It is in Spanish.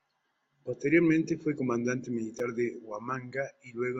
Posteriormente fue comandante militar de Huamanga y luego